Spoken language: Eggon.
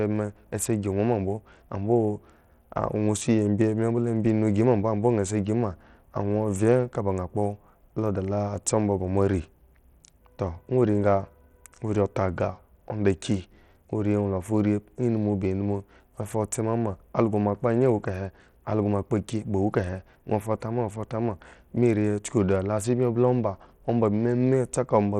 ebme a si ygi ŋwo ma mbo ambo a ŋwo si iyi abi inu mbole bi ebme a si ygi ŋwo ma mbo ambo a ŋwo si iyi abi ebme mboleiyi bi inu si ygi mambo ambo anha si yygi ma aŋwo rii tagah m ba ki, dwo rii la fa rii bmi nmu ba nmu of a tse mama also moa kpo anye wo kahe algo moa kpo akimbo wo kahe dwo fa tama fatama bmi rii chuku dalasi bmi bli omba omba bmi mi tse ka omba